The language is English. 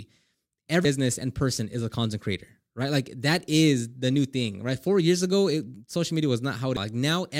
every business and person is a content creator right? Like that is the new thing, right? Four years ago, it, social media was not how it Like now,